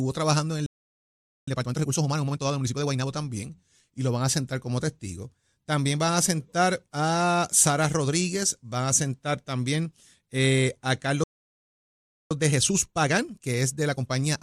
trabajando en el Departamento de Recursos Humanos en un momento dado en el municipio de Guaynabo también, y lo van a sentar como testigo. También van a sentar a Sara Rodríguez, van a sentar también eh, a Carlos de Jesús Pagán, que es de la compañía